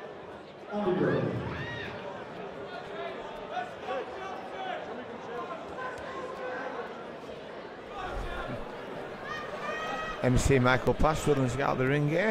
Andy Burrow. MC Michael Passwoodland's got out of the ring here.